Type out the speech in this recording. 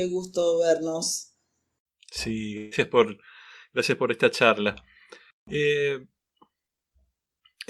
gusto vernos. Sí, gracias por, gracias por esta charla. Eh,